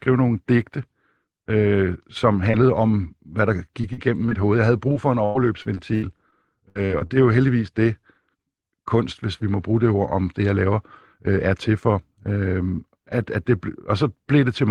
skrive nogle digte, øh, som handlede om, hvad der gik igennem mit hoved. Jeg havde brug for en overløbsventil. Øh, og det er jo heldigvis det, kunst, hvis vi må bruge det ord om det, jeg laver, øh, er til for. Øh, at, at det, og så blev det til